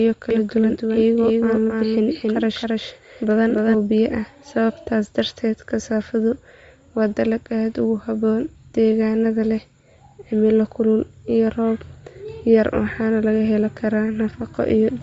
nuugaan nafaqooyinka